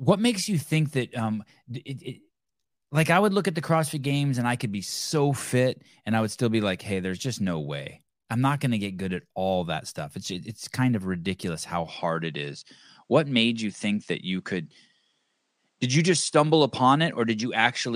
what makes you think that um, it, it, like I would look at the CrossFit games and I could be so fit and I would still be like, hey, there's just no way. I'm not going to get good at all that stuff. It's it's kind of ridiculous how hard it is. What made you think that you could did you just stumble upon it or did you actually